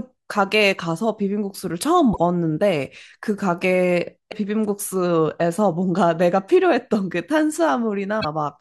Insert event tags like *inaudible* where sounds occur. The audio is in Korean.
가게에 가서 비빔국수를 처음 먹었는데 그 가게의 비빔국수에서 뭔가 *laughs* 내가 필요했던 그 탄수화물이나 막